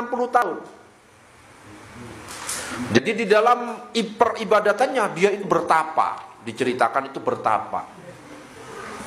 60 tahun jadi di dalam peribadatannya dia itu bertapa, diceritakan itu bertapa.